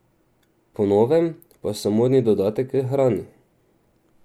Po novem pa so modni dodatek k hrani.